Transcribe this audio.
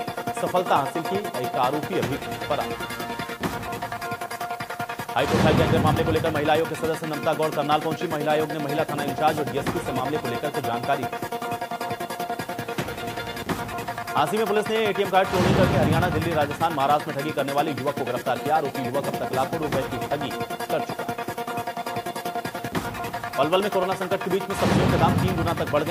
सफलता हासिल की एक आरोपी अभी फरार हाईकोर्ट के मामले को लेकर महिला आयोग के सदस्य नमता गौड़ करनाल पहुंची महिला आयोग ने महिला थाना इंचार्ज और डीएसपी से मामले को लेकर जानकारी हांसी में पुलिस ने एटीएम कार्ड चोरी करके हरियाणा दिल्ली राजस्थान महाराष्ट्र में ठगी करने वाले युवक को गिरफ्तार किया आरोपी युवक अब तक लाखों रुपए की ठगी कर चुका पलवल में कोरोना संकट के बीच में सब्जियों के दाम तीन गुना तक बढ़